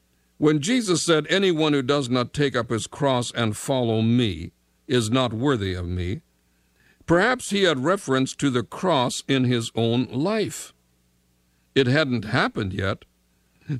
When Jesus said, Anyone who does not take up his cross and follow me is not worthy of me, perhaps he had reference to the cross in his own life. It hadn't happened yet,